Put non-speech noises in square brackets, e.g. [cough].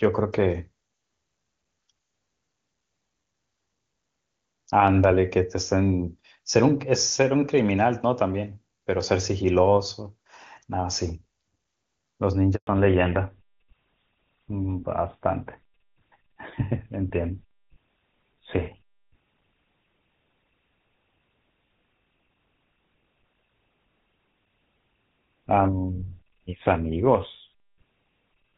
Yo creo que, ándale, que te estén... Ser un, es ser un criminal, ¿no? También, pero ser sigiloso. Nada, sí. Los ninjas son leyenda. Mm, Bastante. [laughs] Entiendo. Sí. Am, mis amigos.